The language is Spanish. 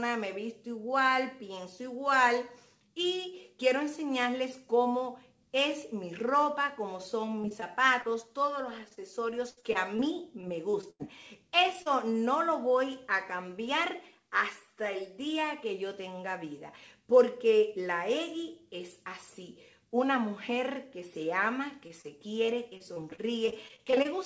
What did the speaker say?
me visto igual, pienso igual, y quiero enseñarles cómo es mi ropa, cómo son mis zapatos, todos los accesorios que a mí me gustan. Eso no lo voy a cambiar hasta el día que yo tenga vida, porque la Egi es así. Una mujer que se ama, que se quiere, que sonríe, que le